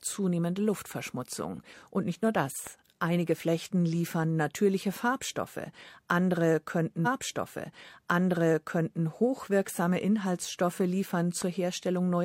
zunehmende Luftverschmutzung. Und nicht nur das. Einige Flechten liefern natürliche Farbstoffe, andere könnten hochwirksame Inhaltsstoffe liefern zur Herstellung neuer